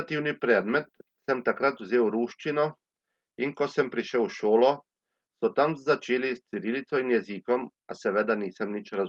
predmet sem takrat vzel ruščino in ko sem prišel v šolo, so tam že začeli s cirilico in jezikom, a seveda nisem nič